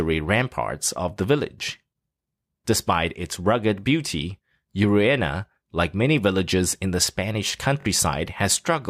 ramparts of the village. Despite its rugged beauty, Uruena, like many villages in the Spanish countryside, has struggled